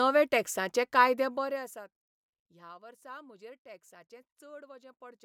नवे टॅक्साचें कायदे बरे आसात! ह्या वर्सा म्हजेर टॅक्साचें चड वजें पडचें